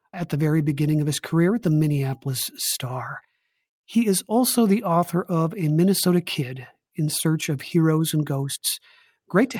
at the very beginning of his career at the Minneapolis Star. He is also the author of A Minnesota Kid in Search of Heroes and Ghosts. Great to